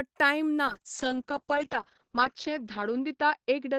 time ना संक पळता मातशें धाडून दिता एक